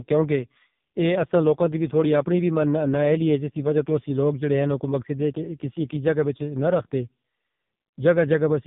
کیونکہ یہ اساں لوکاں دی بھی تھوڑی اپنی بھی نائل ہے۔ جیسے سی وجہ تو اسیں لوگ جڑے ہیں انہوں کو مقصد ہے کہ کسی ایک جگہ کے بچے نہ رکھتے، جگہ جگہ بس